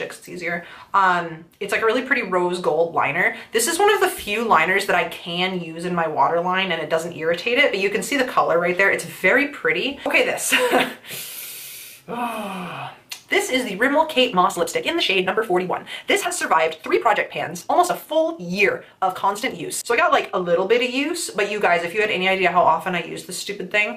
it because it's easier. Um, it's like a really pretty rose gold liner. This is one of the few liners that I can use in my waterline and it doesn't irritate it, but you can see the color right there. It's very pretty. Okay, this. This is the Rimmel Kate Moss lipstick in the shade number 41. This has survived three project pans, almost a full year of constant use. So I got like a little bit of use, but you guys, if you had any idea how often I use this stupid thing,